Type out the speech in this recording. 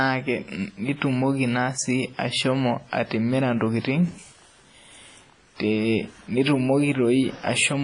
nitumoki ashomo atimira ntokitin, nitumoki nai ashomo